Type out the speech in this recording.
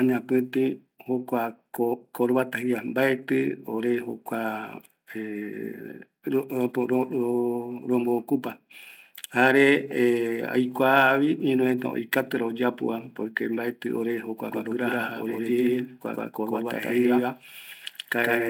añapɨti jokua corbata jeiva, maeti ore jokua ore rombo ocupa, jare aikuavi irureta oikatura oyapo, maetɨ ore jokua roguiraja ereye, kua corbata jeiva karaireta